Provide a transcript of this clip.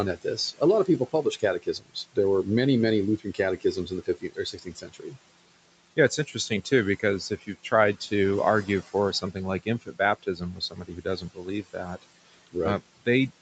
at this. A lot of people published catechisms. There were many, many Lutheran catechisms in the 15th or 16th century. Yeah, it's interesting too because if you've tried to argue for something like infant baptism with somebody who doesn't believe that, uh, right. uh, they